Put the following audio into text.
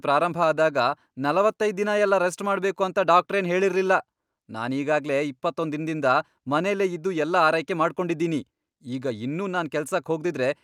ಪ್ರಾರಂಭ ಆದಾಗ ನಲವತ್ತೈದ್ ದಿನಯೆಲ್ಲ ರೆಸ್ಟ್ ಮಾಡ್ಬೇಕು ಅಂತ ಡಾಕ್ಟ್ರೇನ್ ಹೇಳಿರ್ಲಿಲ್ಲ. ನಾನೀಗಾಗ್ಲೇ ಇಪ್ಪತ್ತೊಂದ್ ದಿನದಿಂದ ಮನೆಲೇ ಇದ್ದು ಎಲ್ಲ ಆರೈಕೆ ಮಾಡ್ಕೊಂಡಿದೀನಿ, ಈಗ ಇನ್ನೂ ನಾನ್ ಕೆಲ್ಸಕ್ ಹೋಗ್ದಿದ್ರೆ